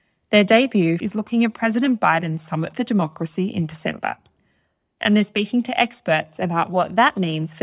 Their debut is looking at President Biden's Summit for Democracy in December and they're speaking to experts about what that means for